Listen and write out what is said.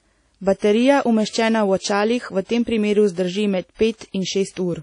Baterija umeščena v očalih v tem primeru zdrži med pet in šest ur.